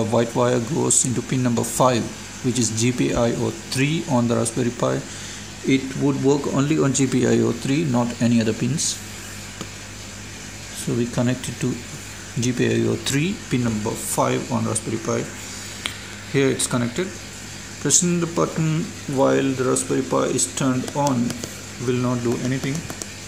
white wire goes into pin number 5 which is GPIO3 on the Raspberry Pi it would work only on GPIO3 not any other pins so we connect it to GPIO3 pin number 5 on Raspberry Pi here it's connected pressing the button while the Raspberry Pi is turned on will not do anything